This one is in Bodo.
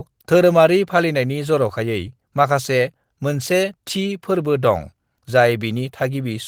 धोरोमारि फालिनायनि जर'खायै माखासे मोनसे थि फोर्बो दं जाय बेनि थागिबि